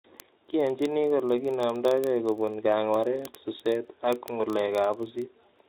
Kiyanchini kole kinamdaikei kopun kang'waret, suset ak ng'ulek ab pusit